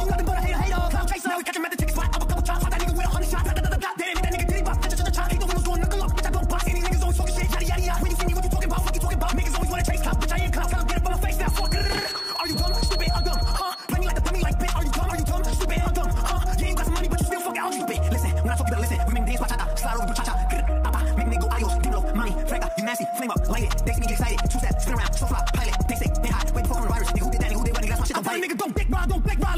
nothing but a hater, hater, cloud chaser. Now we catch him at the ticket spot, I'm a couple shots, shot that nigga with a hundred shots, da da da da, da, damn it, that nigga titty box, I just shut the chop, keep the windows door, knuckle up, bitch, I don't box, any niggas always talking shit, yada yada yada, when you see me, what you talking about, fuck you talking about, niggas always wanna chase cops, bitch, I am cops, tell them get up on my face now, fuck, are you dumb, stupid, or dumb, huh? Play me like a dummy, like bitch, are you dumb, listen, when I talk, you listen, women dance, watch out, slide over, cha cha, Young nigga don't dick ride, don't dick ride.